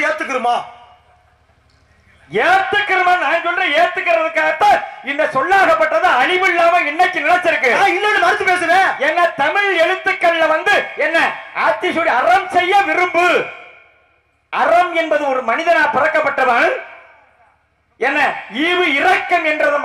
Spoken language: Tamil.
ஏத்துக்கிறோமா ஏத்துக்கிறவன் நான் சொல்றேன் ஏத்துக்கிறதுக்காகத்தான் இந்த சொல்லாகப்பட்டது அழிவு இல்லாம இன்னைக்கு நினைச்சிருக்கு இன்னொன்னு மறுத்து பேசுறேன் என்ன தமிழ் எழுத்துக்கள்ல வந்து என்ன ஆத்திசூடி அறம் செய்ய விரும்பு அறம் என்பது ஒரு மனிதனா பிறக்கப்பட்டவன் என்ன ஈவு இரக்கம் என்றது